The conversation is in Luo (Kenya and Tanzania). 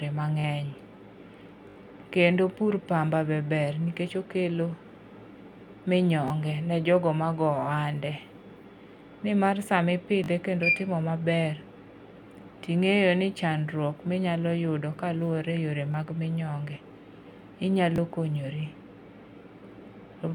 mangeny. Kendo pur pamba be ber nikech okelo minyonge ne jogo ma goyo ohande. Ni mar sama ipidhe kendo otimo maber, to ing'eyo ni chandruok ma inyalo yudo ka luwore e yore mag minyonge, inyalo konyori. To